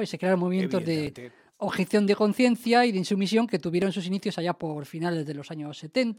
Y se crearon movimientos de, eh objeción de conciencia y de insumisión que tuvieron sus inicios allá por finales de los años 70,